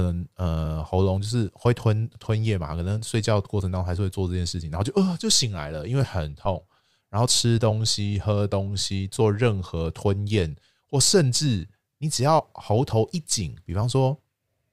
能呃，喉咙就是会吞吞咽嘛，可能睡觉过程当中还是会做这件事情，然后就呃就醒来了，因为很痛。然后吃东西、喝东西、做任何吞咽，或甚至。你只要喉头一紧，比方说